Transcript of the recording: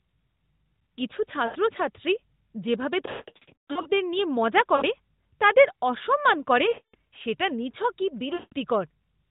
কিছু ছাত্রছাত্রী যেভাবে তাদের শিক্ষকদের নিয়ে মজা করে তাদের অসম্মান করে, সেটা নিছকই বিরক্তিকর।